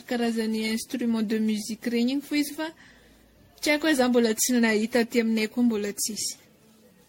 karakarazany instrument de musique regny fô izy fa tsy aiko hoe za mbola tsy nahita aty aminay koa mbola tsisy.